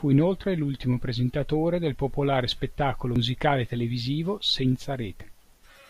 Fu inoltre l'ultimo presentatore del popolare spettacolo musicale televisivo "Senza rete".